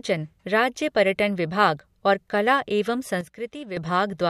आयोजन राज्य पर्यटन विभाग और कला एवं संस्कृति विभाग